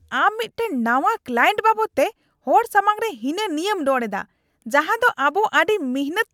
ᱟᱢ ᱢᱤᱫᱴᱟᱝ ᱱᱟᱶᱟ ᱠᱞᱟᱭᱮᱱᱴ ᱵᱟᱵᱚᱫᱛᱮ ᱦᱚᱲ ᱥᱟᱢᱟᱝᱨᱮ ᱦᱤᱱᱟᱹᱱᱤᱭᱟᱹᱢ ᱨᱚᱲ ᱮᱫᱟ ᱡᱟᱦᱟ ᱫᱚ ᱟᱵᱚ ᱟᱹᱰᱤ ᱢᱤᱱᱦᱟᱹᱛ